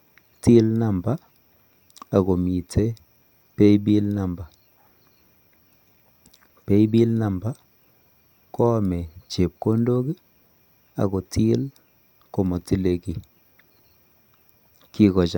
[till number] ago miten [pay bill number] [pay bill number] koyame chepkondook akotien komatile kiy kikochaam